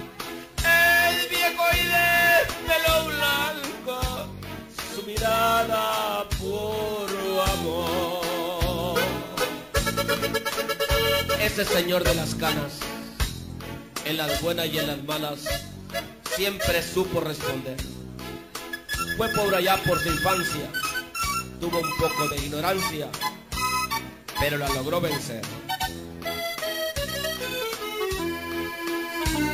El viejo y de lo blanco, su mirada por amor. Ese señor de las canas, en las buenas y en las malas, siempre supo responder. Fue por allá por su infancia tuvo un poco de ignorancia, pero la logró vencer.